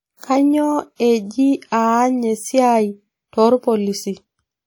Kanyio eeji aany' esiai toorpolisi?